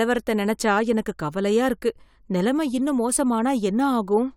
நிலவரத்தை நினைச்சா எனக்கு கவலையா இருக்கு. நிலமை இன்னும் மோசமானா என்ன ஆகும்?